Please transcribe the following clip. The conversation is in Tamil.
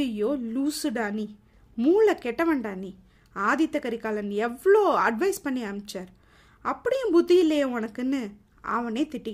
ஐயையோ லூசுடா நீ மூளை கெட்டவன்டா நீ ஆதித்த கரிகாலன் எவ்வளோ அட்வைஸ் பண்ணி அனுப்பிச்சார் அப்படியும் புத்தி இல்லையே உனக்குன்னு அவனே